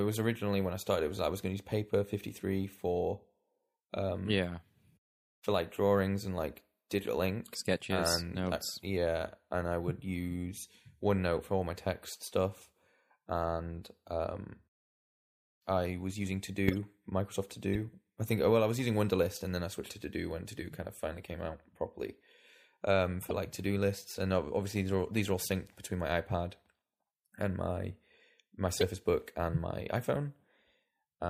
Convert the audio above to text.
was originally when I started, it was I was going to use paper FiftyThree for, um, yeah, for like drawings and like digital ink sketches and uh, notes. I, yeah, and I would use OneNote for all my text stuff, and um, I was using To Do Microsoft To Do. I think oh well, I was using Wunderlist, and then I switched to To Do when To Do kind of finally came out properly um, for like to do lists, and obviously these are all, these are all synced between my iPad and my my Surface Book and my iPhone,